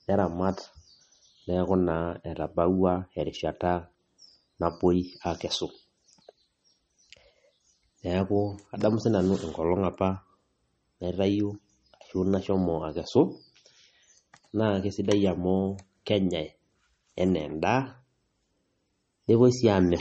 neraat niaku naa etabaua erishata napuoi akesu adamu sinanu enkolong' apa naitayio arashu nashomo akesu naa kesidai amu kenyae enaa endaa nepuoi sii amir